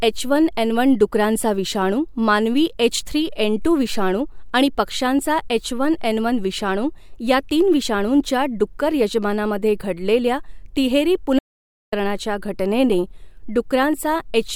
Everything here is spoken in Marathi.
एच वन एन वन डुकरांचा विषाणू, मानवी एच थ्री एन टू विषाणू आणि पक्ष्यांचा एच वन एन वन विषाणू या तीन विषाणूंच्या, डुक्कर यजमानामध्ये घडलेल्या तिहेरी पुनहवर्गीकरणाच्या घटनेने, डुकरांचा